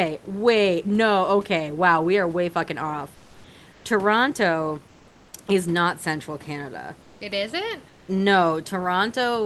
Wait, no, okay. Wow, we are way fucking off. Toronto is not central Canada. It isn't? No, Toronto